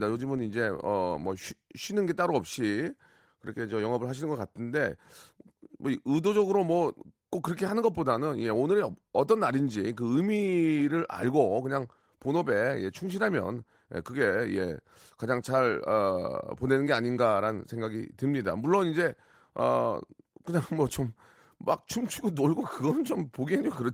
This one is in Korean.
요즘은 이제 어뭐 쉬는 게 따로 없이 그렇게 저 영업을 하시는 것 같은데 뭐 의도적으로 뭐 꼭 그렇게 하는 것보다는 예, 오늘이 어, 어떤 날인지 그 의미를 알고 그냥 본업에 예, 충실하면 예, 그게 예, 가장 잘 어, 보내는 게 아닌가라는 생각이 듭니다. 물론 이제 어, 그냥 뭐 좀 막 춤추고 놀고 그건 좀 보기에는